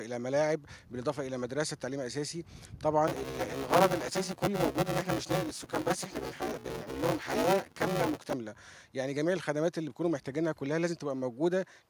الى ملاعب بالاضافه الى مدرسه تعليم اساسي طبعا الغرض الاساسي كله موجود ان احنا مش ننقل السكان بس احنا بنعمل لهم حياه كامله مكتمله يعني جميع الخدمات اللي بيكونوا محتاجينها كلها لازم تبقى موجوده